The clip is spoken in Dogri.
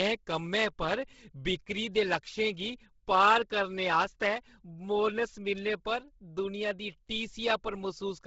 में कम्मै पर बिक्करी दे लक्षें गी पार करने आस्तै बोनस मिलने पर दुनिया दी टीह्‌सी पर मसूस